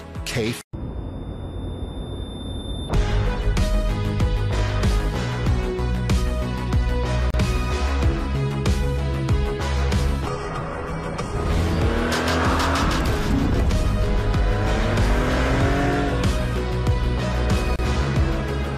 K